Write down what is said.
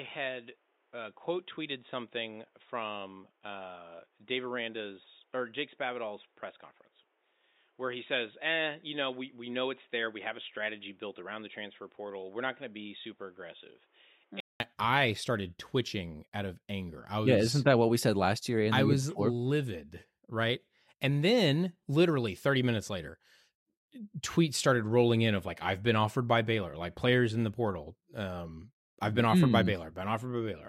had uh, quote tweeted something from uh, Dave Aranda's or Jake Spavital's press conference where he says, eh, you know, we, we know it's there. We have a strategy built around the transfer portal. We're not going to be super aggressive. Mm. And hmm. my eye started twitching out of anger. I was, yeah, isn't that what we said last year? I was before? livid, right? And then literally 30 minutes later, tweets started rolling in of like, I've been offered by Baylor, like players in the portal. Um, I've been offered mm. by hmm. Baylor, been offered by Baylor,